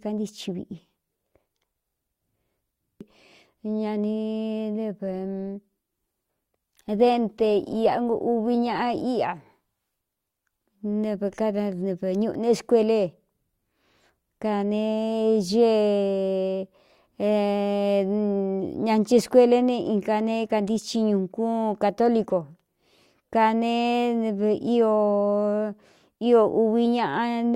kantícin viꞌiñan ɨv dénte iꞌa no uvi ñaꞌa íꞌa nɨvádanɨv ñuꞌu ne skuele kane ée ñanche scuele ne in ka neé kantíchin ñuꞌ kúun católico kaneév í uvi ñaꞌa